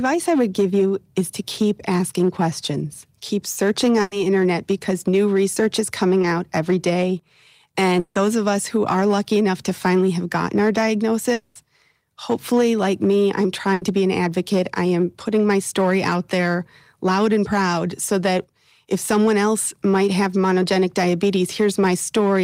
advice I would give you is to keep asking questions. Keep searching on the internet because new research is coming out every day. And those of us who are lucky enough to finally have gotten our diagnosis, hopefully, like me, I'm trying to be an advocate. I am putting my story out there loud and proud so that if someone else might have monogenic diabetes, here's my story,